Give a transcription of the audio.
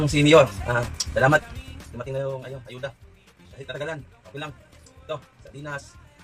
senior. Ah, salamat. Dumating na yung ayun, ayuda. Kahit tatagalan. Okay lang. Ito, sa dinas.